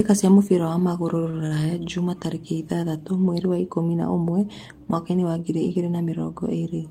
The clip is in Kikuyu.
cia mũbira wa magũrũ Ruraya Jumaa tarĩki ithathatũ mweri wa ikũmi na ĩmwe mwakainĩ wa ngiri igĩrĩ na mĩrongo ĩrĩ: